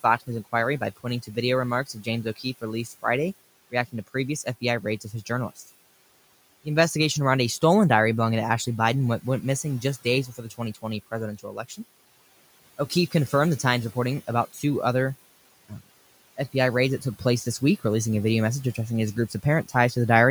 Fox News inquiry by pointing to video remarks of James O'Keefe released Friday, reacting to previous FBI raids of his journalist. The investigation around a stolen diary belonging to Ashley Biden went, went missing just days before the 2020 presidential election. O'Keefe confirmed the Times reporting about two other um, FBI raids that took place this week, releasing a video message addressing his group's apparent ties to the diary